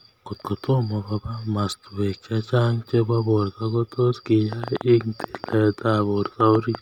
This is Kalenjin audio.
Kotko tomo ko pa mastwek chechang chepo porto kotos kinyaa ing tilet ap porto orit.